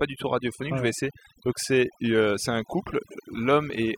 pas du tout radiophonique, je vais essayer. Donc c'est euh, c'est un couple, l'homme est